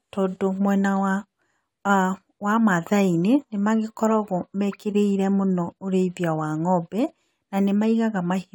tondũ mwena wa mathai-inĩ nĩmagĩkoragwo mekĩrĩire mũno ũrĩithia wa ng'ombe, na nĩmaigaga mahiũ